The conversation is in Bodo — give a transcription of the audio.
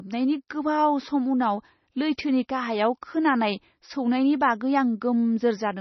जोबनायनि गोबाव सम उनाव लैथोनि गाहायाव खोनानाय सौनायनि बागै आं गोमजोर